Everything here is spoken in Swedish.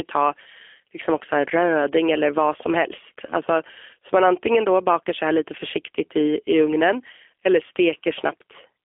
ta liksom också en röding eller vad som helst. Alltså, så man antingen då bakar så här lite försiktigt i, i ugnen eller steker snabbt